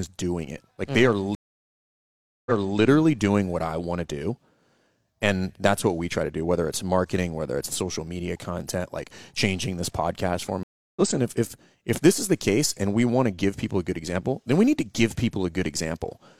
is doing it. Like mm. they are mm. literally doing what I want to do. And that's what we try to do, whether it's marketing, whether it's social media content, like changing this podcast format. listen, if if if this is the case and we want to give people a good example, then we need to give people a good example.